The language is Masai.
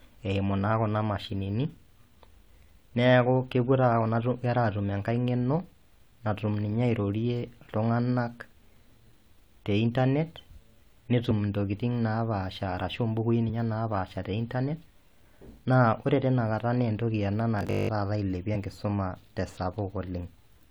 eimu naa kuna mashinini neeku kepuo taata kuna kera atum enkae ng'eno natum ninye airorie iltung'anak te internet netum intokiting napaasha arashu imbukui ninye napaasha te internet naa ore teina kata nentoki ena nagira taata ailepie enkisuma tesapuk oleng.